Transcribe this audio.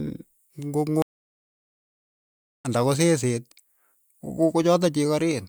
ngong'okiik anda koseseet ko- ko chotok che kareen,